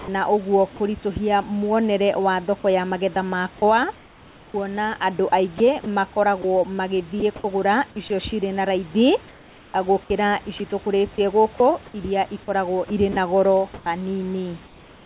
na ũgwo kũritũhia mwonere wa thoko ya magetha makwa kwona andũ aingĩ makoragwo magĩthiĩ kũgũra icio cirĩ na raithi, gũkĩra ici tũkũrĩtie gũkũ iria ikoragwo irĩ na goro hanini .